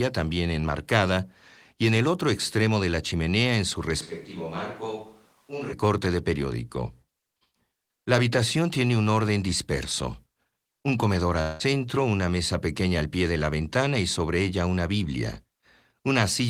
también enmarcada, y en el otro extremo de la chimenea, en su respectivo marco, un recorte de periódico. La habitación tiene un orden disperso. Un comedor al centro, una mesa pequeña al pie de la ventana y sobre ella una Biblia una silla